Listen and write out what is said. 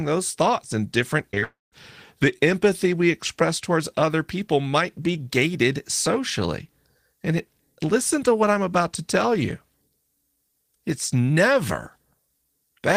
those thoughts in different areas. The empathy we express towards other people might be gated socially. And it, listen to what I'm about to tell you. It's never